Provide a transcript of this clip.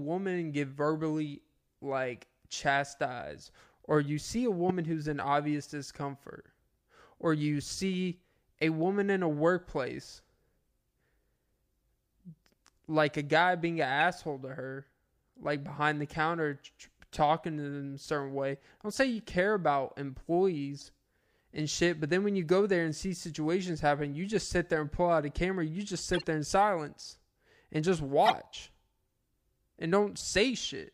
woman get verbally like chastised, or you see a woman who's in obvious discomfort, or you see a woman in a workplace like a guy being an asshole to her, like behind the counter talking to them a certain way. Don't say you care about employees and shit. But then when you go there and see situations happen, you just sit there and pull out a camera. You just sit there in silence and just watch and don't say shit